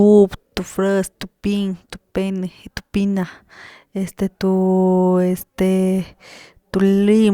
ub to fres, tu pin, to pene, pina, este to este to lim,